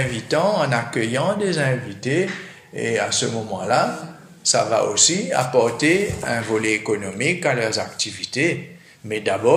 invitant, en accueillant des invités, et à ce moment-là, ça va aussi apporter un volet économique à leurs activités. Mais d'abord,